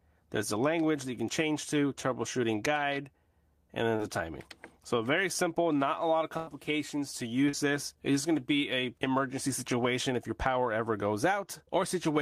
There's the language that you can change to, troubleshooting guide, and then the timing. So very simple, not a lot of complications to use this. It is going to be a emergency situation if your power ever goes out or situations